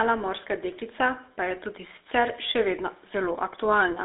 Mala morska deklica pa je tudi sicer še vedno zelo aktualna.